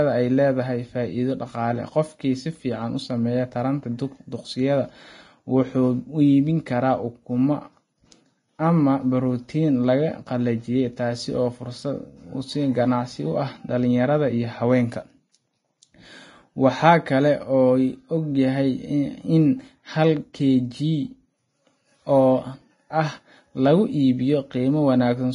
ay leedahay faa’iido dhaqaale. Qofkii si fiican u sameeya taranta duqsigaas wuxuu iibin karaa ukumaha, ama borotiinka la qalajiyay, taasoo fursad ganacsi u ah dhalinyarada iyo haweenka. Waxaa la og yahay in hal KG oo lava ah lagu iibiyo qiimo wanaagsan